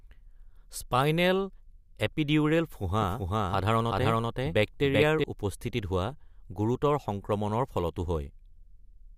Spinal epidural ফোঁহা সাধাৰণতে বেক্টেৰিয়াৰ উপস্থিতিত হোৱা গুৰুতৰ সংক্ৰমণৰ ফলতো হয়।